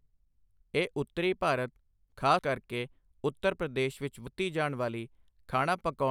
ਇਹ ਉੱਤਰੀ ਭਾਰਤ, ਖ਼ਾਸ ਕਰਕੇ ਉੱਤਰ ਪ੍ਰਦੇਸ਼ ਵਿੱਚ ਵਰਤੀ ਜਾਣ ਵਾਲੀ ਖਾਣਾ ਪਕਾਉਣ